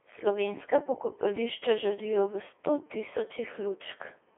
Slovenska pokopališča žarijo v stotisočih lučk.